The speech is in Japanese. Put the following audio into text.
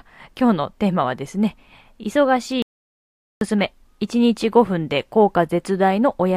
今日のテーマはですね、忙しすめ、1日5分で効果絶大のお